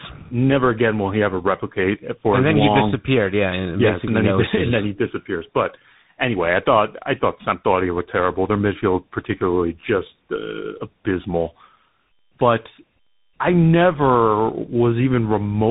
never again will he ever replicate uh, for and then long... he disappeared yeah yes and then, he, and then he disappears but anyway, I thought I thought Sampdoria were terrible. Their midfield, particularly, just uh, abysmal. But I never was even remotely